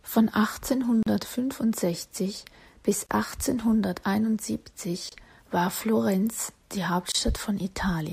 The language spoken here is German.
Von achtzehnhundertfünfundsechzig bis achtzehnhunderteinundsiebzig war Florenz die Hauptstadt von Italien.